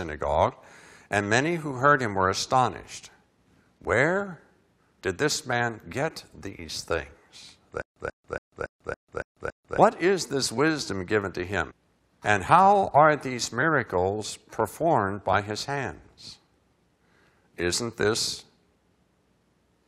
synagogue, and many who heard him were astonished. Where did this man get these things? They What is this wisdom given to him? And how are these miracles performed by his hands? Isn't this